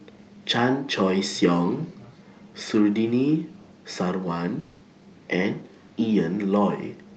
Chan Choy Siong Surtini Sarwan and Ian Loy